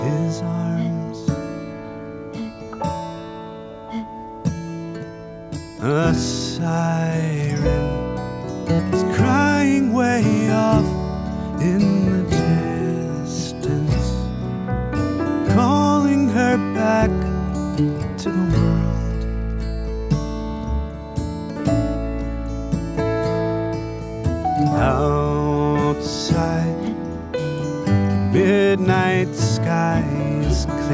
his arms. A siren is crying way off in the distance, calling her back to the world. outside. Midnight sky is